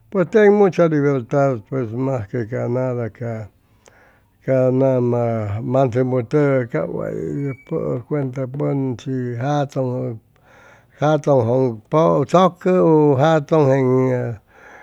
Pues teg mucha libertad mas que nada ca nama mansebutʉgay cap way pʉʉ cuenta pʉn shi jatʉŋ jatʉnpʉ chʉcʉ jatʉn jeŋ